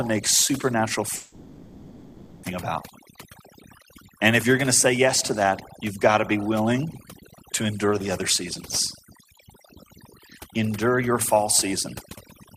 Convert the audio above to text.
make supernatural anything about. And if you're going to say yes to that, you've got to be willing to endure the other seasons. Endure your fall season.